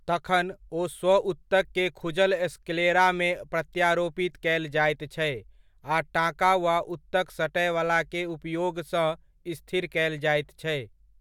तखन, ओ स्व ऊतक के खुजल स्क्लेरामे प्रत्यारोपित कयल जाइत छै आ टाँका वा ऊतक सटयवलाके उपयोगसँ स्थिर कयल जाइत छै।